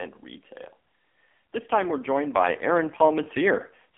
and retail. This time we're joined by Aaron Palmatier